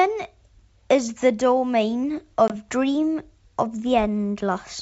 is the domain of Dream of the Endless.